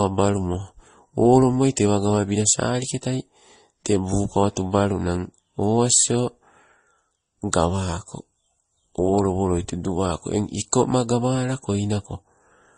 owabalumo, olomoi tewa gawabila saliketai, te buko tubalunang owas o gawako, olo woloi tudu ako eng ikoma gawala koinako